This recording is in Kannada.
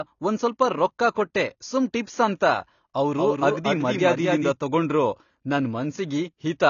ಒಂಸ್ವಲ್ಪ ರೊಕ್ಕಾ ಕೊಟ್ಟೆ ಸುಮ್ ಟಿಪ್ಸ್ ಅಂತ, ಅವ್ರು ಅಗ್ದಿ ಮರ್ಯಾದಿಲಿಂದ ತೊಗೊಂಡ್ರು.. ನನ್ ಮನ್ಸಿಗಿ ಹಿತ